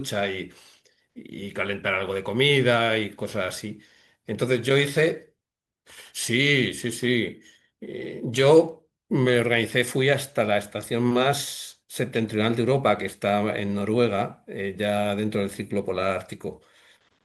ducha y calentar algo de comida y cosas así. Entonces yo hice, sí, sí, sí. Eh, yo me organicé, fui hasta la estación más septentrional de Europa, que está en Noruega, eh, ya dentro del círculo polar ártico.